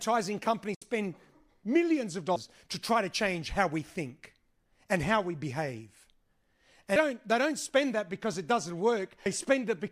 Advertising companies spend millions of dollars to try to change how we think and how we behave. And don't, they don't spend that because it doesn't work, they spend it